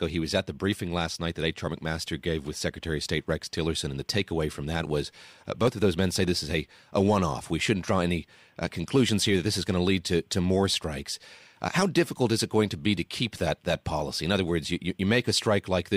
He was at the briefing last night that H.R. McMaster gave with Secretary of State Rex Tillerson, and the takeaway from that was uh, both of those men say this is a, a one-off. We shouldn't draw any uh, conclusions here that this is going to lead to, to more strikes. Uh, how difficult is it going to be to keep that, that policy? In other words, you, you make a strike like